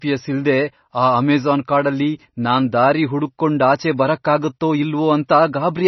GPS. ಇಲ್ದೇ ಆ Amazon ಕಾಡಲ್ಲಿ ನಾನ್ ದಾರಿ ಹುಡುಕ್ಕೊಂಡ್ ಆಚೆ ಬರಕ್ಕಾಗತ್ತೋ ಇಲ್ವೋ ಅಂತ ಗಾಬ್ರಿ